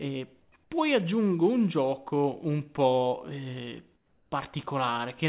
E poi aggiungo un gioco un po' eh, particolare, che in